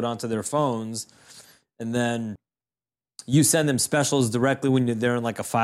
onto their phones, and then you send them specials directly when they're in like a five